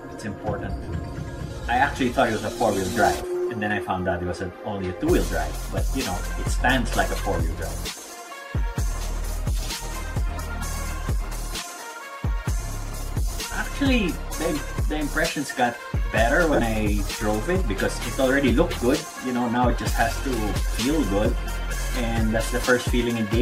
it's important me. I actually thought it was a four-wheel drive, and then I found out it was a, only a two-wheel drive. But you know, it stands like a four-wheel drive. actually, the, the impressions got better when I drove it because it already looked good. You know, now it just has to feel good. And that's the first feeling it gave